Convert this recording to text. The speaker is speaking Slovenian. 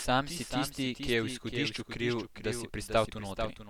Ti sam si tisti, ki je v izhodišču kriv, da si pristal tu